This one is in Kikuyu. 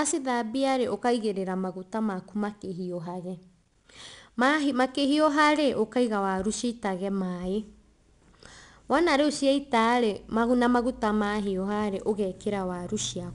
wacithambia rĩ, ũkaigĩrĩra maguta maku makĩhiũhahe, makĩhiuha rĩ ũkaiga waru citage maĩ, wona rĩũ ciaita rĩ namaguta mahiũha rĩ, ũgekĩra waru ciaku,